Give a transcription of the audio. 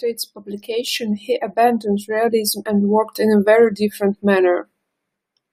its publication, he abandoned realism and worked in a very different manner.